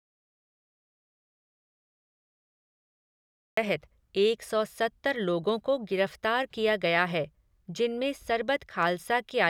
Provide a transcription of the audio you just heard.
तहत, एक सौ सत्तर लोगों को गिरफ़्तार किया गया है, जिनमें सरबत खालसा के